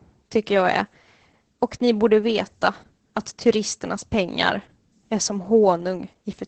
tycker jag är och ni borde veta att turisternas pengar är som honung i